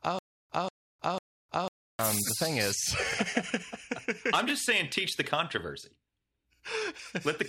Um, the thing is, I'm just saying, teach the controversy. Let the